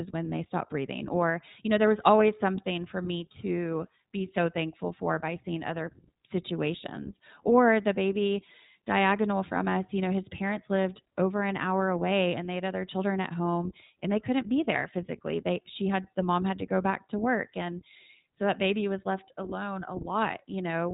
is when they stop breathing. Or, you know, there was always something for me to be so thankful for by seeing other situations. Or the baby diagonal from us. You know, his parents lived over an hour away and they had other children at home and they couldn't be there physically. They she had the mom had to go back to work and so that baby was left alone a lot, you know,